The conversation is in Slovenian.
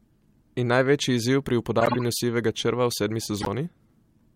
In največji izziv pri upodabljanju Sivega črva v sedmi sezoni?